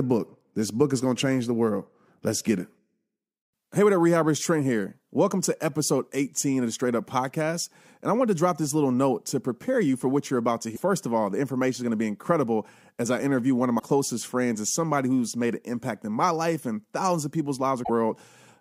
book. This book is going to change the world. Let's get it. Hey, what up, Rehabbers? Trent here. Welcome to episode 18 of the Straight Up Podcast. And I wanted to drop this little note to prepare you for what you're about to First of all, the information is going to be incredible as I interview one of closest friends and somebody who's made an impact in my life and thousands of people's lives world.